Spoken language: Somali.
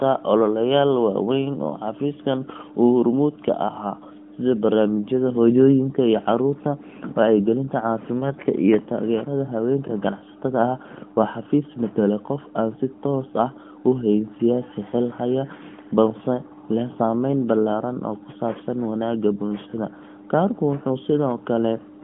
ololeyaal waaweyn oo xafiiskan uu hormuud ka ahaa, sida barnaamijyada hooyooyinka iyo carruurta, wacyigelinta caafimaadka, iyo taageerada haweenka ganacsatada ah. Waa xafiis matala qof aan si toos ah u ahayn siyaasi xil haya, balse leh saameyn ballaaran oo ku saabsan wanaagga bulshada. Kaarku wuxuu sidoo kale